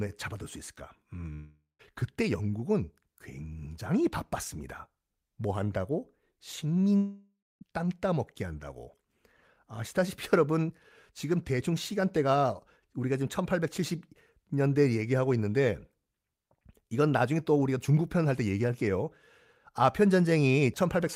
잡아둘 수 있을까? 음, 그때 영국은 굉장히 바빴습니다. 뭐 한다고? 식민지 땅 따먹기 한다고. 아시다시피 여러분 지금 대충 시간대가 우리가 지금 1870년대 얘기하고 있는데 이건 나중에 또 우리가 중국 편할 때 얘기할게요. 아편 전쟁이